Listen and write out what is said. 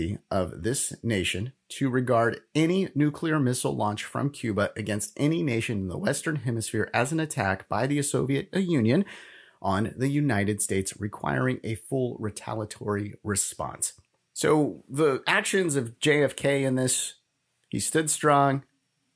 of this nation to regard any nuclear missile launch from Cuba against any nation in the Western Hemisphere as an attack by the Soviet Union on the United States, requiring a full retaliatory response. So the actions of JFK in this, he stood strong.